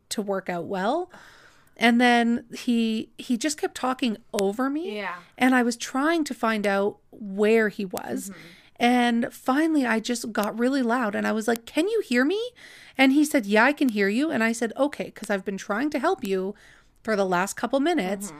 to work out well and then he he just kept talking over me yeah and i was trying to find out where he was mm-hmm. and finally i just got really loud and i was like can you hear me and he said yeah i can hear you and i said okay because i've been trying to help you for the last couple minutes mm-hmm.